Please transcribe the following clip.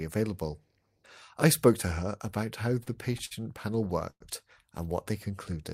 available. I spoke to her about how the patient panel worked and what they concluded.